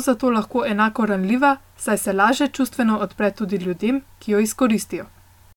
zato lahko enako ranljiva, saj se laže čustveno odpre tudi ljudem, ki jo izkoristijo.